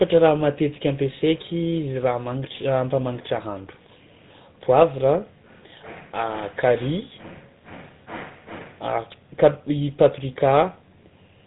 efatra raha matetiky ampiasaiky izy raha mangitry ampamangitry ahandro: poavra, carry kap- i- paprika